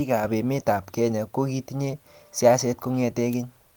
bikaap emetab Kenya kogigitinye siaset kongete keny